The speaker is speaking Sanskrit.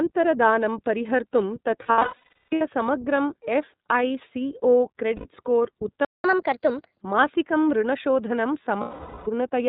कलान्तरदानं परिहर्तुं तथा स्वस्य समग्रं एऴ्.ऐ.सि.ओ.क्रेडिट् स्कोर् उत्तमं कर्तुं मासिकं ऋणशोधनं समये पूर्णतया